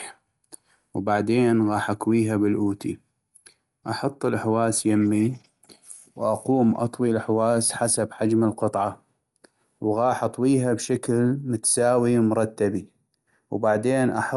وبعدين غاح اكويها بالأوتي, احط الحواس يمي ، واقوم اطوي الحواس حسب حجم القطعه ، وغاح اطويها بشكل متساويي ومرتبي ، وبعدين احط